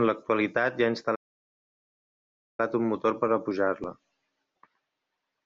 En l'actualitat hi ha instal·lat un motor per a pujar-la.